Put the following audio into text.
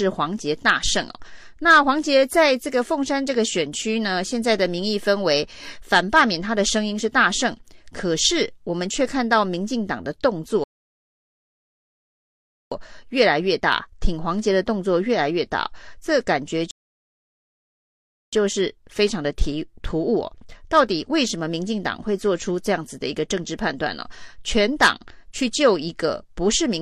黄杰大胜哦。那黄杰在这个凤山这个选区呢，现在的民意分为反罢免，他的声音是大胜。可是我们却看到民进党的动作越来越大，挺黄杰的动作越来越大，这感觉就是非常的突兀哦。到底为什么民进党会做出这样子的一个政治判断呢？全党去救一个不是民